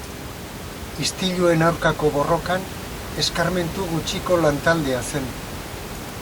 Istiluen aurkako borrokan eskarmentu gutxiko lan-taldea zen.